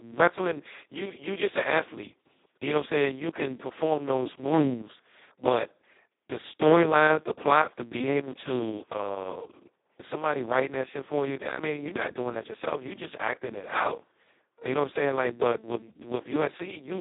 wrestling you you just an athlete. You know what I'm saying? You can perform those moves, but the storylines, the plots, to be able to um, somebody writing that shit for you. That, I mean, you're not doing that yourself. You just acting it out. You know what I'm saying? Like, but with with UFC, you